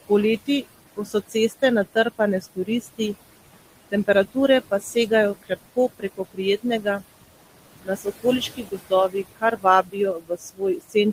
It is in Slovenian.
Poleti, ko so ceste natrpane s turisti, temperature pa segajo krepko preko prijetnega, nas okoliški gozdovi kar vabijo v svoj senčni